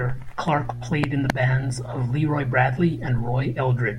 Clarke played in the bands of Leroy Bradley and Roy Eldridge.